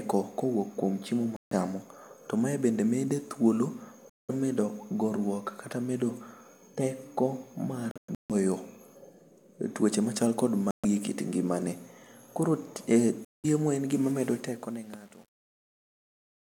teko kuom chiemo ma ochamo to mae bende mede thuolo medo goruok kata teko mar goyo tuoche ma chal kod magi e kit ngima ne koro chiemo en gi ma medo teko ne ngato o miyo